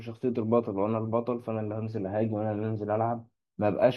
بشخصيه البطل وانا البطل فانا اللي هنزل اهاجم وانا اللي هنزل العب ما بقاش